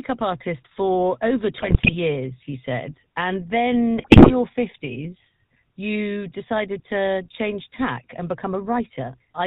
makeup artist for over 20 years, you said. And then in your 50s, you decided to change tack and become a writer. I